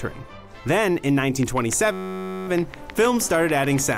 entering. Then, in 1927, films started adding sound,